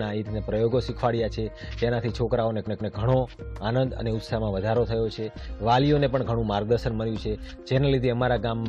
એ રીતના પ્રયોગો શીખવાડ્યા છે તેનાથી છોકરાઓને ઘણો આનંદ અને ઉત્સાહમાં વધારો થયો છે વાલીઓને પણ ઘણું માર્ગદર્શન મળ્યું છે જેના લીધે અમારા ગામમાં